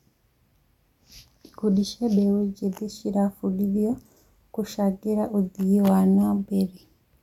Ikundi cia mbeũ njĩthĩ cirabundithio gũcangĩra ũthii wa na mbere.